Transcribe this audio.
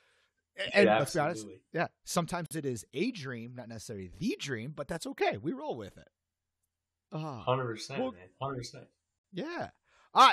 and yeah, let's be honest. Yeah. Sometimes it is a dream, not necessarily the dream, but that's okay. We roll with it. Uh, ah. 100%, well, man. 100%. Yeah. All